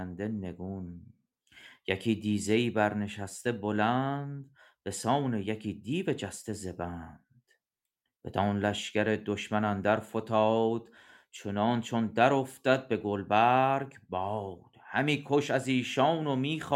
نگون یکی دیزه برنشسته بلند به سان یکی دیو جسته زبند دان لشکر دشمن اندر فتاد چنان چون در افتد به گلبرگ باد همی کش از ایشان و می